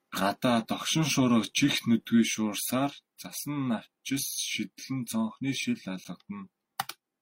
Гадаа догшин шуурга чих нүдгүй шуурсаар, цасан навчис шидлэн цонхны шил алгадна.